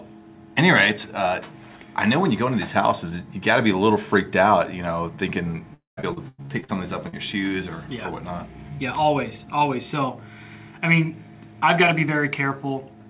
any rate, uh, I know when you go into these houses, you got to be a little freaked out, you know, thinking be able to pick some of these up in your shoes or, yeah. or whatnot. Yeah, always, always. So, I mean, I've got to be very careful,